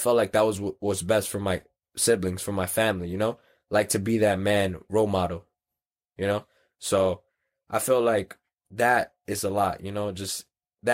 felt like that was what was best for my siblings, for my family, you know? Like to be that man role model, you know? So I feel like that is a lot, you know, just